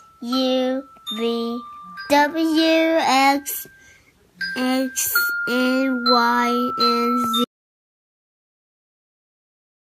U V W X X N know